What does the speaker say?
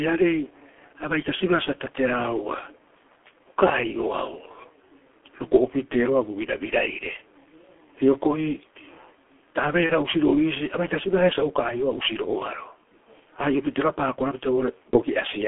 a bai kasibaa sa tateraauba uka ai'oau, roko'o pitee roga'a bo birabiraire. Hioko'i ta abeehara usiro'o ori iisi, a bai kasibaa haia sa uka ai'oau usiro'oaro, ai'o pitee roga'a paakorapita oo'ore bo gi'asiarei.